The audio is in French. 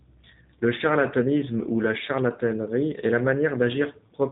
Le charlatanisme ou la charlatanerie est la manière d'agir propre